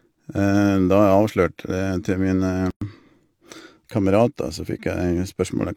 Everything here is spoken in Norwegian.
Hva i all